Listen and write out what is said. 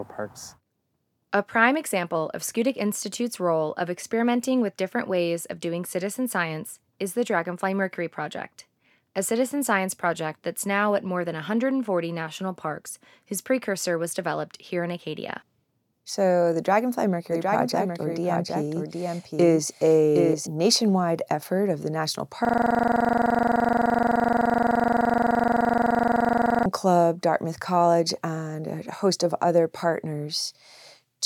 parks. A prime example of Schoodic Institute's role of experimenting with different ways of doing citizen science is the Dragonfly Mercury Project, a citizen science project that's now at more than 140 national parks, whose precursor was developed here in Acadia. So, the Dragonfly Mercury Project, or DMP, is a nationwide effort of the National Park Club, Dartmouth College, and a host of other partners